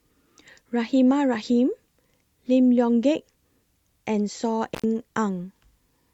Rahimah Rahim Lim Leong Geok and Saw Ean Ang